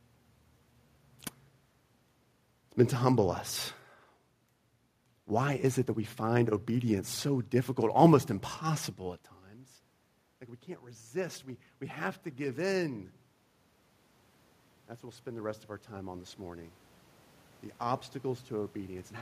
meant to humble us. Why is it that we find obedience so difficult, almost impossible at times? Like we can't resist, we, we have to give in. That's what we'll spend the rest of our time on this morning the obstacles to obedience and